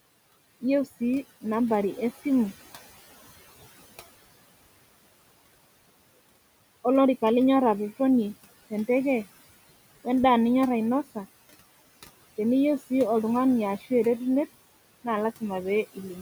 iyieu sii inambari esimu, olorika linyor atotonie. tenteke, we daa ninyor ainosa, teneiyieu si oltungani ashu eretunet naa lasima pee ilimu.